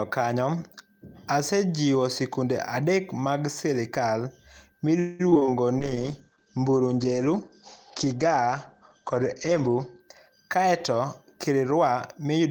kanyo, asee jiwo sikunde adek mag sirkal miluongo ni Mbuinjeru, Kigaa kod Embu kaeto Kiriwra miyudo